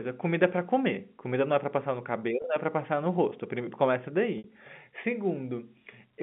comida é pra comer. Comida não é pra passar no cabelo, não é pra passar no rosto. Prime- Começa daí. Segundo,